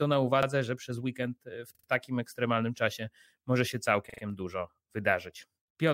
to na uwadze, że przez weekend e, w takim ekstremalnym czasie może się całkiem dużo wydarzyć.